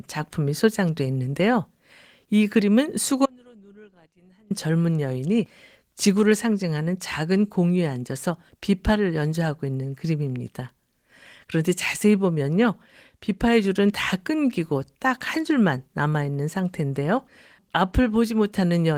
작품이 소장돼 있는데요. 이 그림은 수건으로 젊은 여인이 지구를 상징하는 작은 공유에 앉아서 비파를 연주하고 있는 그림입니다. 그런데 자세히 보면요. 비파의 줄은 다 끊기고 딱 한 줄만 남아있는 상태인데요. 앞을 보지 못하는